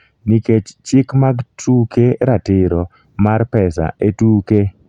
nikech chik mag tuke ratiro mar pesa etuke